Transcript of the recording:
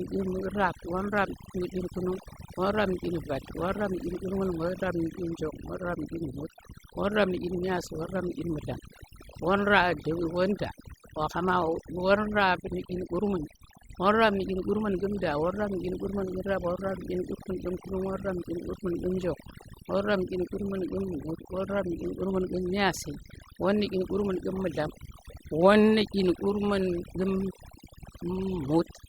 won da, ɗyin gurmun, won rap nu̱ ɗyin kurmun kum da, won rap nu dyin kurmun kum rap, won rap nu dyin kurmun kum njong, won rap nu̱ ɗyin kurmun kum mut, won rap nu̱ ɗyin kurmun kum myaasi, won rap nu̱ ɗyin mu̱dlam. won rap nu dyin kurmun kum mut.